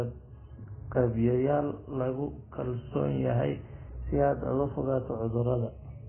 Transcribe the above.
alaab-qeybiyeyaal lagu kalsoon yahay si aad uga fogaato cudurrada.